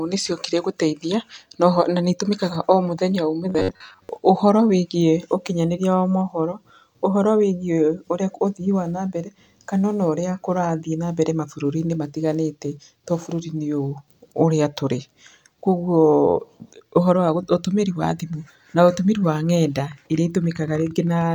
nĩciokire gũteithia na oho nĩitũmĩkaga o mũthenya o mũthenya. Ũhoro wĩgiĩ ũkinyanĩria wa mohoro, ũhoro wĩgiĩ ũthii wa nambere kana ona ũrĩa kũrathiĩ na mbere mabũrũri-inĩ matiganĩte to bũrũri-inĩ ũyũ ũrĩa tũrĩ. Koguo ũhoro wa, ũtũmĩri wa thimũ na ũtũmĩri wa ng'enda iria itũmĩkaga rĩngĩ na